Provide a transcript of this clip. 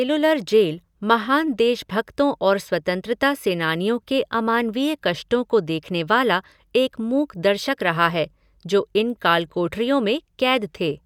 Cellular Jail महान देशभक्तों और स्वतंत्रता सेनानियों के अमानवीय कष्टों को देखने वाला एक मूक दर्शक रहा है जो इन काल कोठरियों में कैद थे।